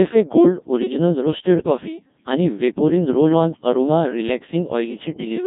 gold original roasted coffee आनी vaporin roll on aroma relaxing ऑयलीची delivery